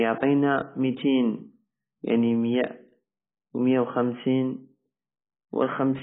يعطينا ميتين يعني ميا ميا وخمسين والخمسين